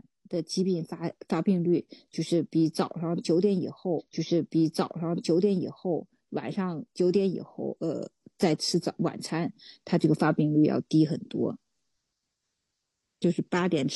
的疾病发发病率就是比早上九点以后、晚上九点以后，呃，再吃早晚餐，它这个发病率要低很多。就是八点